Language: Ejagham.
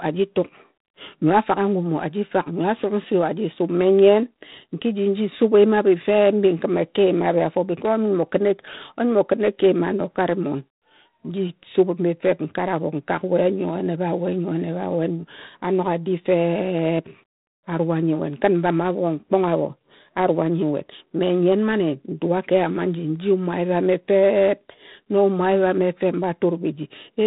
aji tug, nyo afagha ngumo a jifag, nyo esug nse o, aji su. Mme nyen nki ji nji subhe eyim abhi feeb mbi nkhime, eka eyim a bi afo because nyim okhin ekae eyim ano okare mon. Nji sube mbi feb nkara abho nkak, we nyo en ebha, we nyo en ebha, we nyo, a nog adi fe eb, arua nyi nwet, nkhin mbam abho nkpong abho arua nyi nwet. Mme nyem mane nrua ka eyam aji nji yume ayip a me feeeb. Nnog nyum e ayip ame feb mba ture biji.